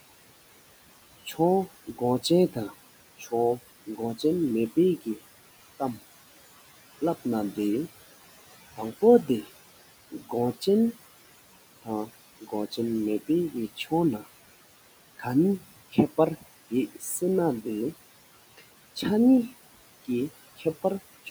ཆོང གོ ཆེན ཐང ཆོང གོ ཆེན མ་པེ ཏམ ལཔ་ན དེ། ཐང་པོ དེ གོ ཆེན ཐང གོ ཆེན མ་པེ ཆོང་ན ཁན ཁ་པར ཧེ་སེ་ན དེ། ཆ་ནེ དེ ཁ་པར